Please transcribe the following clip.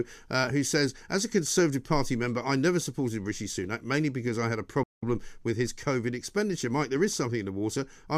uh, who says, As a Conservative Party member, I never supported Rishi Sunak, mainly because I had a problem with his COVID expenditure. Mike, there is something in the water. I'm